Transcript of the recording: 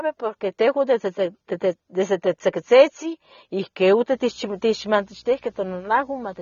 porque tehua desde desdet ittzicotzitzi ihqui etexich otechixmaxitihqueh tonanahua